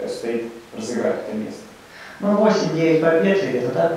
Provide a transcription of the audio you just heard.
Стейт разыграют это место. Ну, 8-9 побед, я где-то так